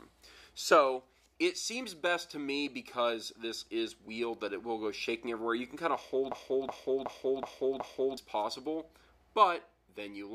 So it seems best to me because this is wheeled that it will go shaking everywhere. You can kind of hold possible, but then you